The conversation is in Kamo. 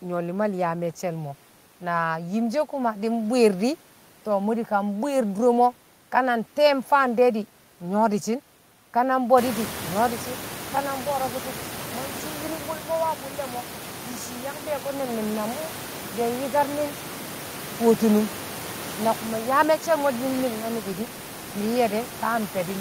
nyṵwo̱ limal yaa me̱cce̱l mo̱ na yim she kuma di̱n mbwi̱i̱r di̱ to mṵ di̱kan bwi̱i̱r dure mo̱ ka na nte̱e̱ faan de̱ di̱ nyo̱ di̱shi̱n ka na mbwe̱di di̱ nyo̱ di̱shi̱n kana bo̱o̱ro̱ bṵti̱ di̱ ma nshuu yirumbu le̱ mo̱ wṵ a̱ bṵlle mo̱ de shii yang bi̱yo̱ko̱ ne̱m- ne̱m na mṵ be̱e̱ yi̱karmi̱n ko tunum na kuma yaa me̱cce̱ mo̱ di̱ nli̱m na ni̱bi̱ di̱ mi̱ ye̱de̱ kaa nfe̱ di̱